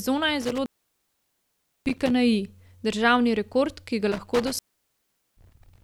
Sezona je na i, državni rekord, ki ga